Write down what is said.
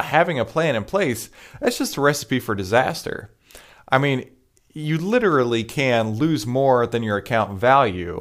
having a plan in place, that's just a recipe for disaster. I mean, you literally can lose more than your account value